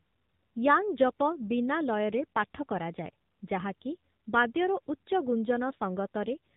Yang ଜପ' ବିନା ଲୟରେ ପାଠ କରାଯାଏ ଯାହାକି ବାଦ୍ୟର ଉଚ୍ଚ ଗୁଞ୍ଜନ ସଙ୍ଗତରେ